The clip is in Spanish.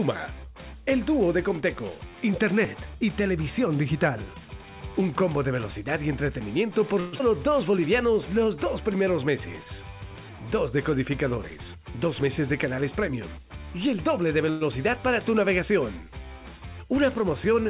suma el dúo de Comteco, Internet y Televisión Digital. Un combo de velocidad y entretenimiento por solo dos bolivianos los dos primeros meses. Dos decodificadores, dos meses de canales premium y el doble de velocidad para tu navegación. Una promoción